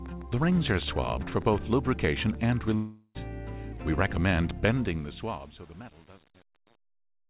The rings are swabbed for both lubrication and release. We recommend bending the swab so the metal doesn't hit the rings.